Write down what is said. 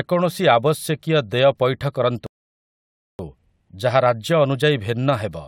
ଯେକୌଣସି ଆବଶ୍ୟକୀୟ ଦେୟ ପୈଠ କରନ୍ତୁ, ଯାହା ରାଜ୍ୟ ଅନୁଯାୟୀ ଭିନ୍ନ ହେବ ।